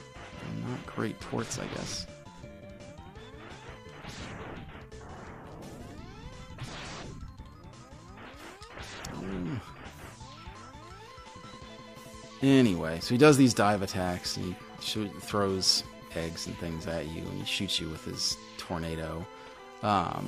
Not great ports, I guess. Anyway, so he does these dive attacks, and he shoot, throws eggs and things at you, and he shoots you with his tornado. Um,